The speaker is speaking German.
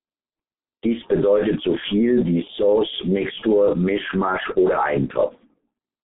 Dies bedeutet so viel wie Sauce, Mixtur, Mischmasch oder Eintopf.